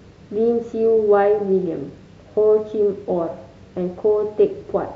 Lim Siew Wai William Hor Chim Or and Khoo Teck Puat